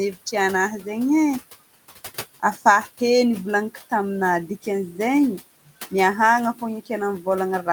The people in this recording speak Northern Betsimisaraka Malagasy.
hevitry anahy zegny e. Afa he nivolagniko taminà. Dikan'izegny, miahanga fôgna eky anà mivôlagna